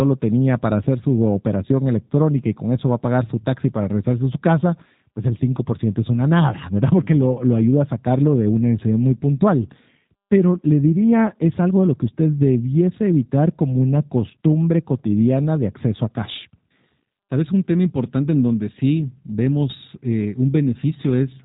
solo tenía para hacer su operación electrónica y con eso va a pagar su taxi para regresarse a su casa pues el 5% es una nada, ¿verdad? Porque lo, ayuda a sacarlo de una necesidad muy puntual. Pero le diría, es algo de lo que usted debiese evitar como una costumbre cotidiana de acceso a cash. Tal vez un tema importante en donde sí vemos eh, un beneficio es,